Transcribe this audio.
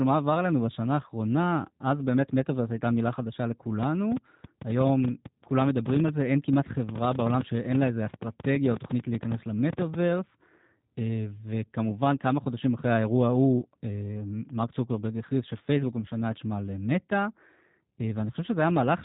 מה עבר עלינו בשנה האחרונה, אז באמת מטאוורס הייתה מילה חדשה לכולנו, היום כולם מדברים על זה, אין כמעט חברה בעולם שאין לה איזה אסטרטגיה או תוכנית להיכנס למטאוורס, אה, וכמובן כמה חודשים אחרי האירוע ההוא, אה, מרק צוקרברג הכריז שפייסבוק משנה את שמה למטא, ואני חושב שזה היה מהלך